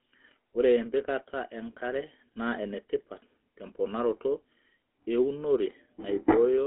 ore empikata enkare naa enetipat te mponaroto eeunore naibooyo